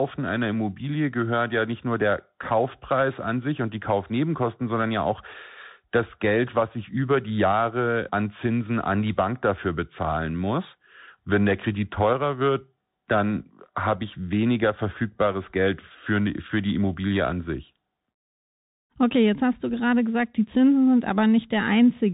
einer Immobilie gehört ja nicht nur der Kaufpreis an sich und die Kaufnebenkosten, sondern ja auch das Geld, was ich über die Jahre an Zinsen an die Bank dafür bezahlen muss. Wenn der Kredit teurer wird, dann habe ich weniger verfügbares Geld für, für die Immobilie an sich. Okay, jetzt hast du gerade gesagt, die Zinsen sind aber nicht der einzige